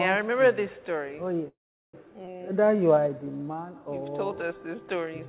Yeah, I remember you. this story. Oh, yeah. Mm -hmm. Whether you are the man or. You've told us this story